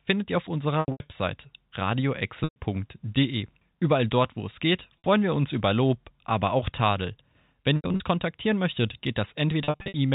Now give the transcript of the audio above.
findet ihr auf unserer Website radioexe.de. Überall dort, wo es geht, freuen wir uns über Lob, aber auch Tadel. Wenn ihr uns kontaktieren möchtet, geht das entweder per E-Mail